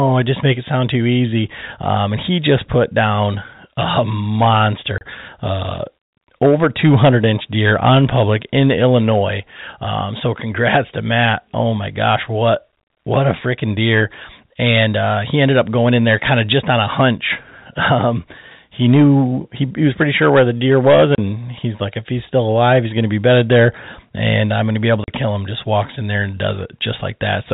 I just make it sound too easy," um, and he just put down a monster uh, over 200 inch deer on public in Illinois. Um, so congrats to Matt. Oh my gosh, what what a freaking deer! And uh, he ended up going in there kind of just on a hunch. Um, he knew he, he, was pretty sure where the deer was, and he's like, if he's still alive, he's going to be bedded there, and I'm going to be able kill him. Just walks in there and does it just like that.